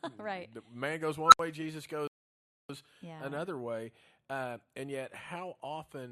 right. The man goes one way, Jesus goes yeah. another way. Uh, and yet, how often